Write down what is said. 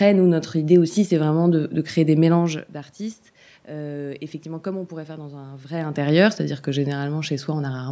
nous, notre idée aussi, c'est vraiment de, créer des mélanges d'artistes, euh, effectivement, comme on pourrait faire dans un vrai intérieur, c'est-à-dire que généralement chez soi, on a rarement